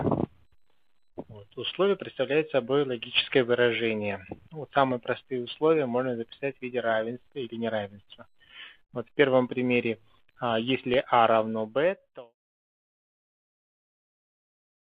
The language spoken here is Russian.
Вот. Условие представляет собой логическое выражение. Вот самые простые условия можно записать в виде равенства или неравенства. Вот в первом примере – а если А равно Б, то напечатаем «Ура, они равны».